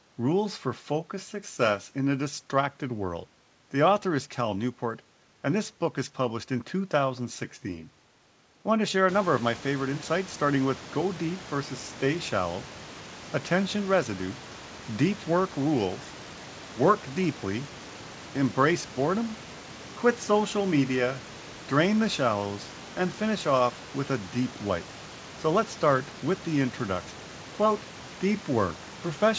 rules for focused success in a distracted world. The author is Cal Newport, and this book is published in 2016. I want to share a number of my favorite insights, starting with Go Deep versus Stay Shallow, Attention Residue, Deep Work Rules, Work Deeply, Embrace Boredom, Quit Social Media, Drain the Shallows, and finish off with a deep life. So let's start with the introduction. Quote, Deep work, professional